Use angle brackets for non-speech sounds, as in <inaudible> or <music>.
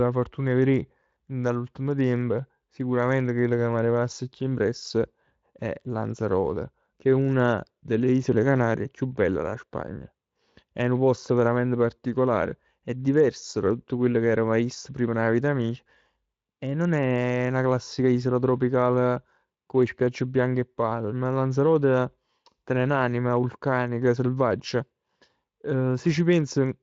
'a fortuna 'e verè dint 'a l'ultimo tiemp, sicuramente chell ca m'è rimast chiù impresso è Lanzarote. Che è una delle Isole Canarie chiù bell d' 'a Spagna. È nu post veramente particolare, è diverso da tutto quello che avev vist prim dint 'a vita mij e non è 'na classica isola tropicale cu 'e spiaggie bianche e 'e palme. Lanzarote ten n'anima vulcanica, selvaggia. <hesitation> Si c' pienz